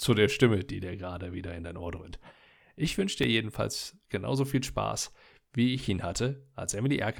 der Stimme, die dir gerade wieder in dein Ohr dröhnt. Ich wünsche dir jedenfalls genauso viel Spaß wie ich ihn hatte, als Emily Erker